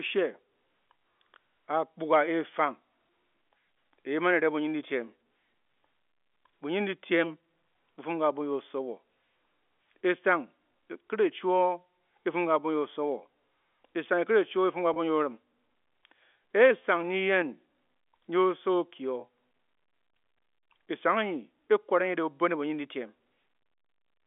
sheir a apkor kar asang a Mani be le bo yen letem bo yen letem bo fem le a bour nye osowor asang akele chor a dem le a bear nye osowor asang a kele a fem le a bour nye olam asang nye yen osowor o que asang an'eh a quqrar eh bour le bo yen letem